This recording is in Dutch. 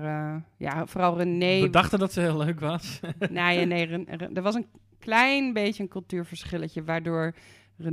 eh, ja, vooral René... We dachten dat ze heel leuk was. Nou nee, nee, er was een klein beetje een cultuurverschilletje... waardoor